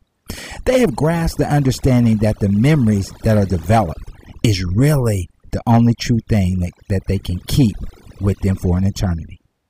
They have grasped the understanding that the memories that are developed is really the only true thing that, that they can keep with them for an eternity.